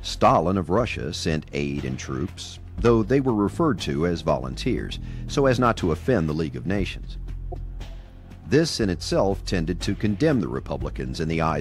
Stalin of Russia sent aid and troops, though they were referred to as volunteers, so as not to offend the League of Nations. This in itself tended to condemn the Republicans in the eyes